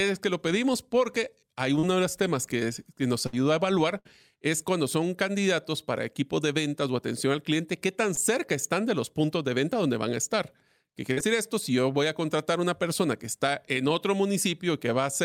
es que lo pedimos? Porque hay uno de los temas que, nos ayuda a evaluar es cuando son candidatos para equipos de ventas o atención al cliente, qué tan cerca están de los puntos de venta donde van a estar. ¿Qué quiere decir esto? Si yo voy a contratar una persona que está en otro municipio que va a hacer